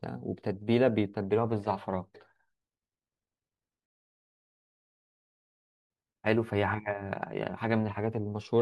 وبتاع وبتتبيله بيتبلوها بالزعفران حلو فهي حاجه يعني حاجه من الحاجات المشهوره